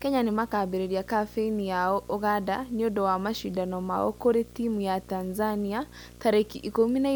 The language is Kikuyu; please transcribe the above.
Kenya nĩmakambereria kabeini yao ũganda nĩũndũ wa mashidano mao kũri timũ ya Tanzania tarĩki ikũmi na